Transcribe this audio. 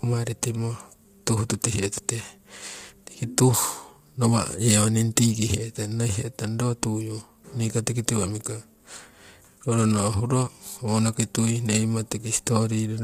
kumaritimo tuh tutihe tute. Tiki tuh nawa' yewoning tikihe tong, nohihe tong roo. tuyu niiko tiki tiwo mikong owo rono huro howonoki tui neimo tiki sitori